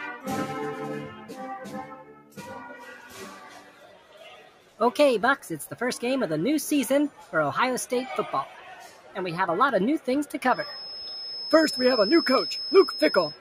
Okay, Bucks, it's the first game of the new season for Ohio State football, and we have a lot of new things to cover. First, we have a new coach, Luke Fickell.